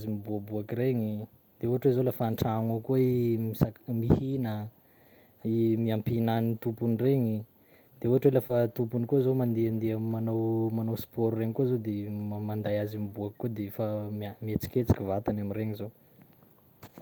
miboaboaka regny, de ohatra hoe zao lafa an-tragno ao koa i misak- mihina i miampihinanin'ny tompony iregny, de ohatra hoe lafa tompony koa zao mandehandeha manao- manao sport regny koa zao de ma- manday azy miboaka koa de efa mia- mihetsiketsiky vatany amiregny zao.